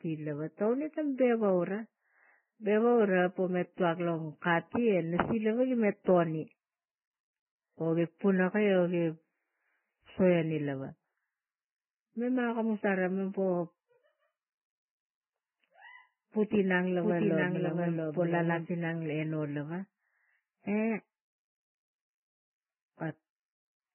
touni tang beva lakos e gura beva ga pome tuak lo tang kati e nasi lava gi tani o gi ponaki wo rik su ani lava mem akamus ara mem put inang lo po lalas ina eno lava e kak